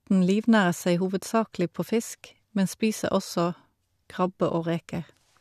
livnærer seg hovedsaklig på fisk , men spiser også krabbe og reker.